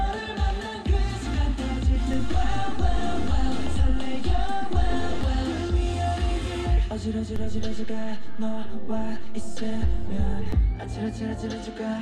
어지러지러지러지가 너와 있으면 아찔아찔아찔아질가